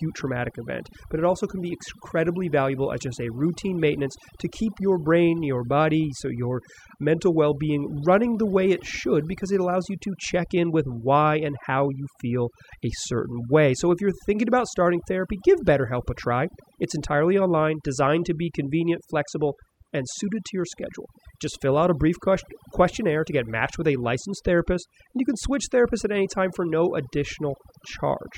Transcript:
traumatic event, but it also can be incredibly valuable as just a routine maintenance to keep your brain, your body, so your mental well being running the way it should because it allows you to check in with why and how you feel a certain way. So if you're thinking about starting therapy, give BetterHelp a try. It's entirely online, designed to be convenient, flexible, and suited to your schedule. Just fill out a brief questionnaire to get matched with a licensed therapist, and you can switch therapists at any time for no additional charge.